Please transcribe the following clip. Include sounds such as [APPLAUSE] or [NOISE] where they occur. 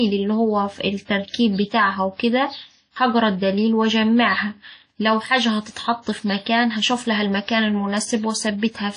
اللي هو ال [HESITATION] التركيب بتاعها وكدا هقرا الدليل وأجمعها. لو حاجة هتتحط في مكان هشوفلها المكان المناسب وأثبتها